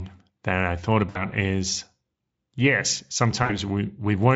that I thought about is yes, sometimes we, we won't